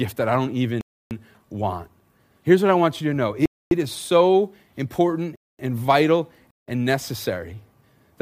gift that I don't even want. Here's what I want you to know it is so important and vital and necessary